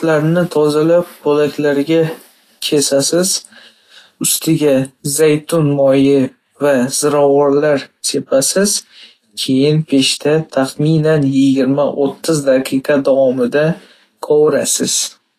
﻿Zavodlarni tozalab, bo'laklarga kesasiz, ustiga zaytun moyi va zirog'vorlar sepasiz, keyin peshta taxminan yigirma o'ttiz daqiqa davomida qovurasiz.